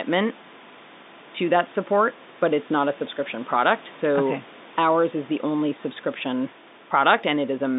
commitment to that support, but it's not a subscription product. So okay. ours is the only subscription product and it is a